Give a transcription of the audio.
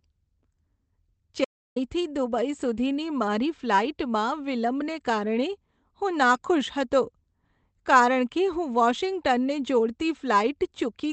ચેન્નાઈથી Dubai સુધીની મારી ફ્લાઇટમાં વિલંબને કારણે હું નાખુશ હતો કારણ કે હું વોશિંગ્ટનને જોડતી ફ્લાઇટ ચૂકી